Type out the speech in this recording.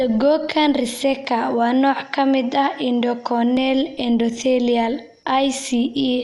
Cogan Reeseka waa nooc ka mid ah Iridocorneal Endothelial (ICE)